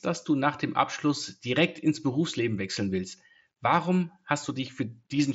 dass du nach dem Abschluss direkt ins Berufsleben wechseln willst. Warum hast du dich für diesen